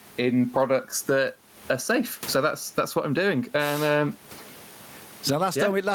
in products that are safe. So that's that's what I'm doing, and um, so last yeah. time we last